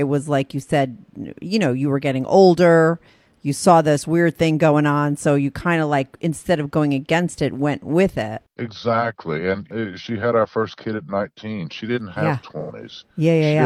it was like you said, you know, you were getting older. You saw this weird thing going on, so you kind of like instead of going against it, went with it. Exactly, and uh, she had our first kid at nineteen. She didn't have twenties. Yeah. yeah, yeah. She